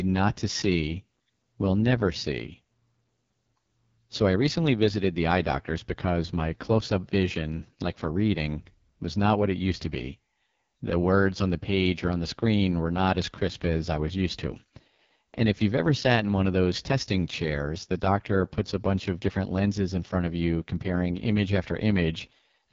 not to see, will never see. So, I recently visited the eye doctors because my close up vision, like for reading, was not what it used to be. The words on the page or on the screen were not as crisp as I was used to. And if you've ever sat in one of those testing chairs, the doctor puts a bunch of different lenses in front of you, comparing image after image